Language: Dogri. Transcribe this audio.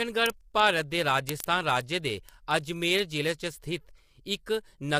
किशनगढ़ भारत दे राजस्थान राज्य दे अजमेर जि'ले च स्थित इक